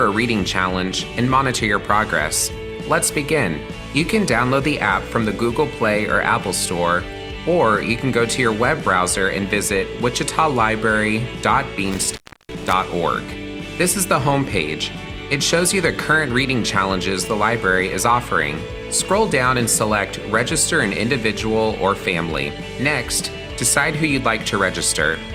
a reading challenge, and monitor your progress. Let's begin. You can download the app from the Google Play or Apple Store, or you can go to your web browser and visit wichitalibrary.beanstack.org. This is the homepage, it shows you the current reading challenges the library is offering. Scroll down and select Register an Individual or Family. Next, decide who you'd like to register.